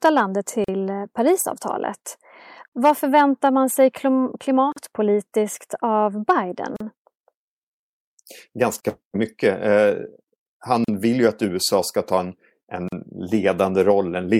landet till eh, Parisavtalet. Vad förväntar man sig klimatpolitiskt av Biden? Ganska mycket. Eh, han vill ju att USA ska ta en, en ledande roll, en